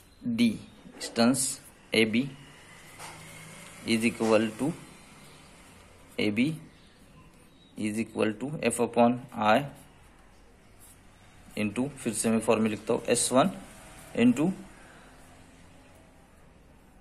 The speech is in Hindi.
D distance A B is equal to A B is equal to F upon I into फिर से मैं फॉर्मूला लिखता हूं एस वन इंटू